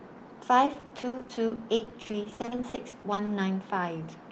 five two two eight three seven six one nine five